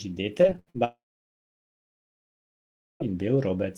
dete, in bel robec.